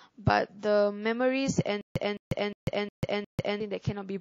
but the memories and something that cannot be